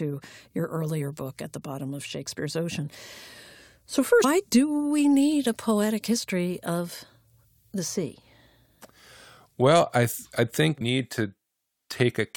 to your earlier book, At the Bottom of Shakespeare's Ocean. So, first, why do we need a poetic history of the sea? Well, I th- I think need to take